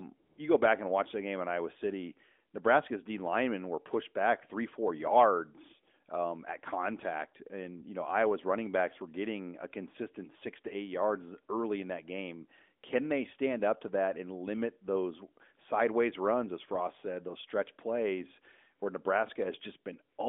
you go back and watch the game in Iowa City. Nebraska's D linemen were pushed back three, four yards um, at contact. And, you know, Iowa's running backs were getting a consistent six to eight yards early in that game. Can they stand up to that and limit those sideways runs, as Frost said, those stretch plays where Nebraska has just been